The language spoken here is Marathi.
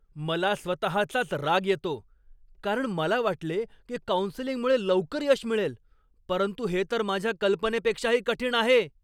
मला स्वतःचाच राग येतो, कारण मला वाटले की काउन्सेलिंगमुळे लवकर यश मिळेल, परंतु हे तर माझ्या कल्पनेपेक्षाही कठीण आहे.